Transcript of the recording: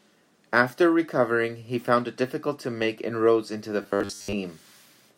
After recovering, he found it difficult to make inroads into the first team.